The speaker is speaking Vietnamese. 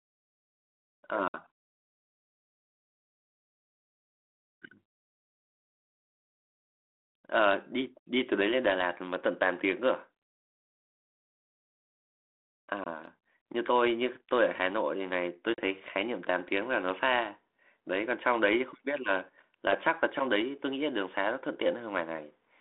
ờ ờ đi đi từ đấy lên Đà Lạt mà tận 8 tiếng cơ à? À, như tôi như tôi ở Hà Nội thì này tôi thấy khái niệm 8 tiếng là nó xa đấy còn trong đấy thì không biết là là chắc là trong đấy tôi nghĩ là đường xá nó thuận tiện hơn ngoài này